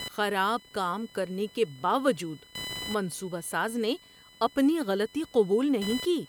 خراب کام کرنے کے باوجود منصوبہ ساز نے اپنی غلطی قبول نہیں کی۔